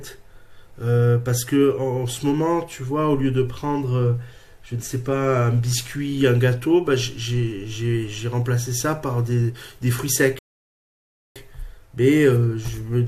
Euh, parce que en, en ce moment, tu vois, au lieu de prendre, euh, je ne sais pas, un biscuit, un gâteau, bah, j- j'ai j'ai- j'ai remplacé ça par des, des fruits secs. Mais euh, je me